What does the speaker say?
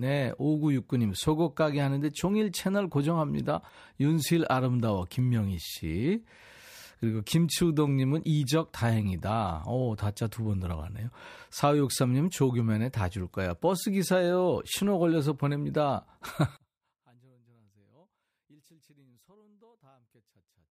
네, 5969님, 속옷 가게 하는데 종일 채널 고정합니다. 윤수일 아름다워, 김명희 씨. 그리고 김치우동님은 이적 다행이다. 오, 다짜 두 번 들어가네요. 4563님 조규면에 다 줄 거야. 버스기사요. 신호 걸려서 보냅니다. 안전운전 하세요. 1772님 서른도 다 함께 차차차.